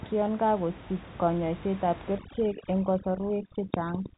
yoon kakosich kanyoseet ab kercheek eng kasorweek chechang'